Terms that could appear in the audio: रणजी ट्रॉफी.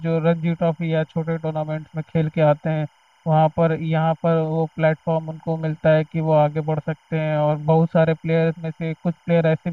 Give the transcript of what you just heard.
जो रणजी ट्रॉफी या छोटे टूर्नामेंट्स में खेल के आते हैं वहाँ पर यहाँ पर वो प्लेटफॉर्म उनको मिलता है कि वो आगे बढ़ सकते हैं और बहुत सारे प्लेयर्स में से कुछ प्लेयर ऐसे